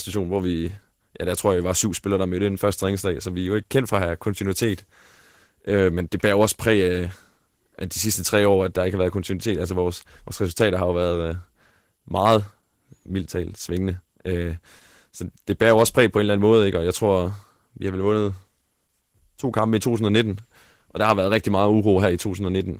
station, hvor vi, ja, der tror jeg, var syv spillere, der mødte den første træningsdag, så vi er jo ikke kendt for at have kontinuitet. Øh, men det bærer også præg af, af de sidste tre år, at der ikke har været kontinuitet. Altså vores, vores resultater har jo været øh, meget mildt talt svingende. Øh, så det bærer jo også præg på en eller anden måde, ikke? og jeg tror, vi har vel vundet to kampe i 2019, og der har været rigtig meget uro her i 2019,